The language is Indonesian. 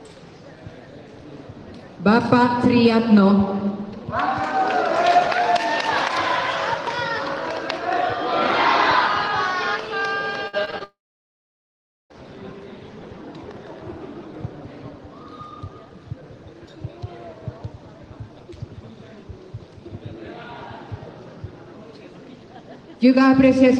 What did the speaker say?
Bapak Triatno. Juga apresiasi